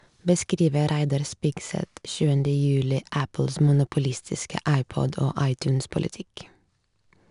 beskriver Reidar Spigseth 7. juli Apples monopolistiske iPod- og iTunes-politikk.